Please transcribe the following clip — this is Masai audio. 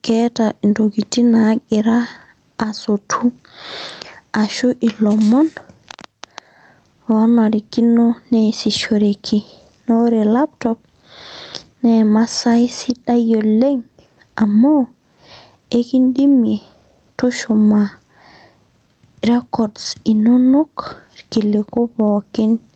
intokitin nagira asotu ashu ilomon loo narikino neesishoreki. Naa ore laptop naa emasai sidai oleng' amu ikidimie tushumie record s inonok irkiliku pookin